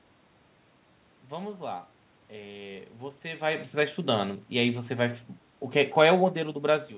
Vamos lá. É, você vai, você está estudando, e aí você vai. O que, é, qual é o modelo do Brasil,